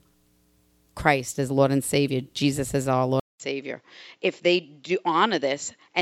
Christ as Lord and Savior, Jesus as our Lord and Savior. If they do honor this,